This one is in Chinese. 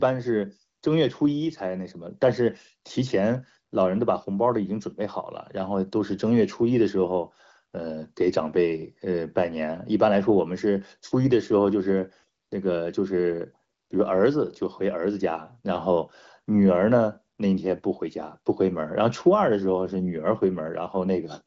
般是正月初一才那什么，但是提前老人都把红包都已经准备好了，然后都是正月初一的时候，呃，给长辈呃拜年。一般来说，我们是初一的时候就是那个就是，比如儿子就回儿子家，然后女儿呢那一天不回家不回门儿，然后初二的时候是女儿回门儿，然后那个